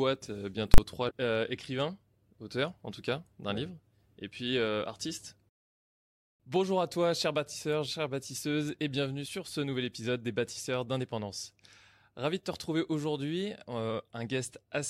boîtes, euh, bientôt trois, euh, écrivain, auteur en tout cas, d'un livre, et puis euh, artiste. Bonjour à toi, cher bâtisseur, chère bâtisseuse, et bienvenue sur ce nouvel épisode des bâtisseurs d'indépendance. Ravi de te retrouver aujourd'hui, un guest